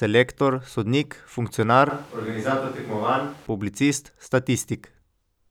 selektor, sodnik, funkcionar, organizator tekmovanj, publicist, statistik.